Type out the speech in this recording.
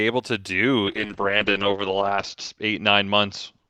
able to do in Brandon over the last eight nine months?